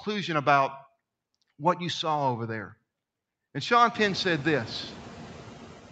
conclusion about what you saw over there? And Sean Penn said this